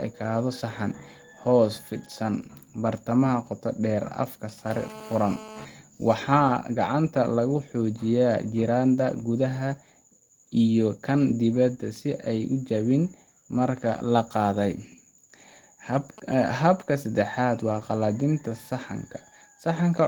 ekaado saxan – hoos fidsan, bartamaha qoto dheer, afka sare furan. Waxaa gacanta lagu xoojiyaa giraanta gudaha iyo kan dibadda si aan u jabin marka la qaaday. Habka saddexaad waa qalajinta saxanka. Saxanka